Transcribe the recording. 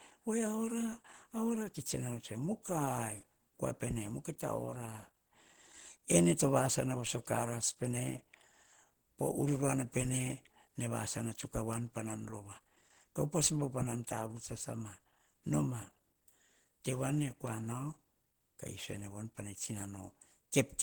we a ora, a ora ke tsinano tsu a mukai pa nan rova. ka pas bau ka tavuts sasa mukai. Mukai kua pene ene to vasana karas pene po ururuana pene kene vasana tsuk a wan. Wa pa nan rova, ka upas bau ka tavuts sasa ma tenoa na veevi ne kua. Nau kah iso ene vovi pah ne tsinano kepkep